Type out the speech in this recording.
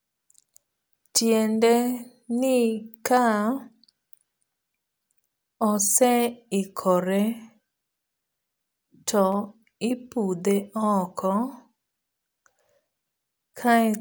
Tiende ni ka osehikore to ipudhe oko kaeto